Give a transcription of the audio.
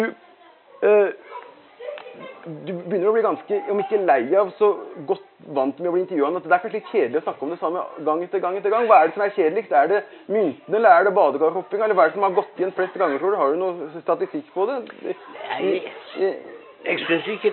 uh, Du begynner å bli ganske, om ikke lei av, så godt vant med å bli intervjua. At det er kanskje litt kjedelig å snakke om det samme gang etter gang. etter gang. Hva er det som er kjedeligst? Er det myntene, eller er det badekarhoppinga? Eller hva er det som har gått igjen flest ganger, tror du? Har du noe statistikk på det? Nei. Jeg syns ikke